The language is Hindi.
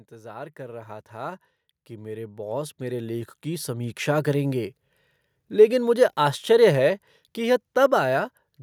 इंतजार कर रहा था कि मेरे बॉस मेरे लेख की समीक्षा करेंगे, लेकिन मुझे आश्चर्य है कि यह तब आया